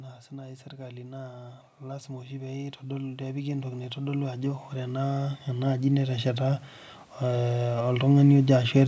sirkali na lasima oshi pee epiki entoki naitodulu Ajo ore ena aji netesheta oltung'ani oje ashu